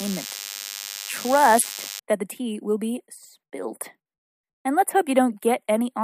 entertainment. Trust that the tea will be spilt. And let's hope you don't get any on